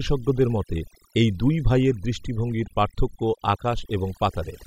বিশেষজ্ঞদের মতে এই দুই ভাইয়ের দৃষ্টিভঙ্গির পার্থক্য আকাশএবং পাতালের